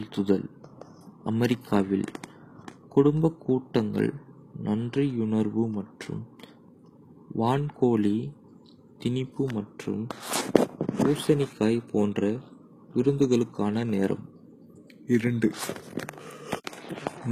செலுத்துதல் அமெரிக்காவில் குடும்பக் கூட்டங்கள், நன்றியுணர்வு மற்றும் வான்கோழி, திணிப்பு மற்றும் பூசணிக்காய் போன்ற விருந்துகளுக்கான நேரம்.